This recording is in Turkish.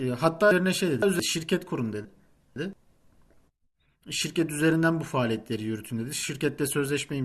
E, hatta üzerine şey dedi. Şirket kurun dedi. Şirket üzerinden bu faaliyetleri yürütün dedi. Şirkette sözleşme